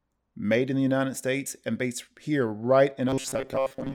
made in the United States and based here right in Oceanside, California.